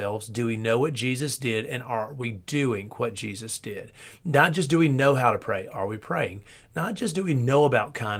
ourselves, do we know what Jesus did and are we doing what Jesus did? Not just do we know how to pray, are we praying? Not just do we know about kindness,